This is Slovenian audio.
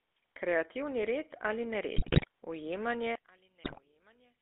Kreativni red ali nered, ujemanje ali neujemanje,